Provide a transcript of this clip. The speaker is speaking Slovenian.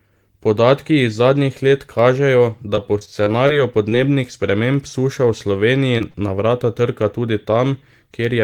Podatki iz zadnjih let kažejo, da po scenariju podnebnih sprememb suša v Sloveniji na vrata trka tudi tam, kjer